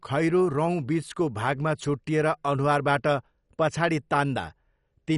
खैरो रौँ बिचको भागमा छुट्टिएर अनुहारबाट पछाडि तान्दा तिनी